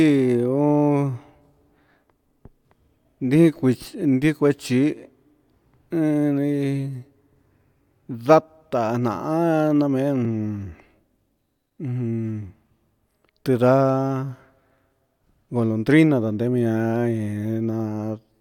ho ndiku ndikuchi enii, ndatá na'á nanin en ujun tida'á golodrina dondenia'í